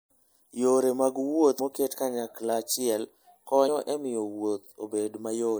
Yore mag wuoth moket kanyachiel konyo e miyo wuoth obed mayot.